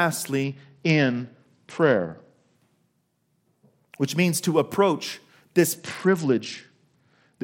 in prayer, which means to approach this privilege